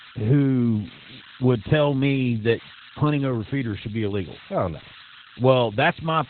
who would tell me that hunting over feeders should be illegal. Oh no. Well, that's my